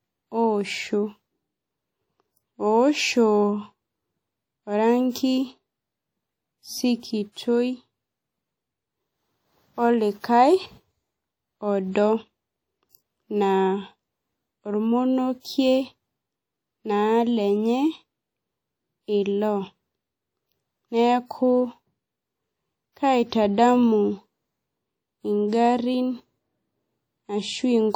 osho. Oosho oranki sikitoi, olikae odo. Naa ormonokie naa lenye ilo. Neeku, kaitadamu igarrin ashu